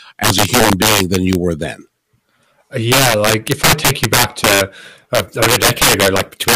as a human being than you were then. Uh, yeah, like if I take you back to uh, over a decade ago, like to be